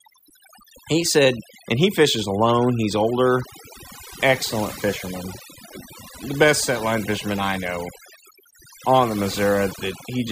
He said, and he fishes alone. He's older excellent fisherman, the best set line fisherman I know on the Missouri. That he's